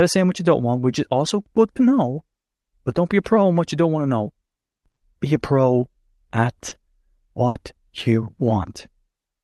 of saying what you don't want, which is also good to know, but don't be a pro in what you don't want to know. Be a pro at what you want.